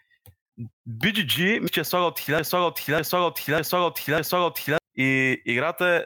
BGG, мисля, че е слага от И играта е